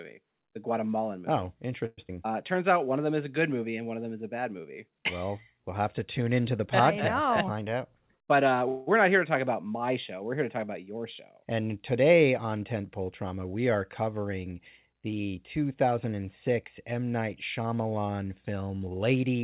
movie, the Guatemalan movie. Oh, interesting. Uh, turns out one of them is a good movie and one of them is a bad movie. Well, we'll have to tune into the podcast to find out. But uh, we're not here to talk about my show. We're here to talk about your show. And today on Tentpole Trauma, we are covering the 2006 M. Night Shyamalan film Lady